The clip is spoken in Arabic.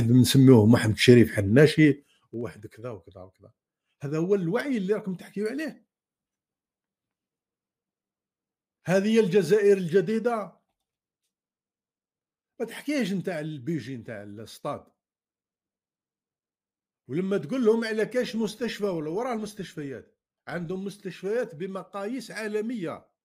نسميوه محمد شريف حناشي وواحد كذا وكذا وكذا هذا هو الوعي اللي راكم تحكيو عليه هذه هي الجزائر الجديده ما تحكيش نتاع البيجي نتاع السطاد ولما تقول لهم على كاش مستشفى ولا وراه المستشفيات عندهم مستشفيات بمقاييس عالميه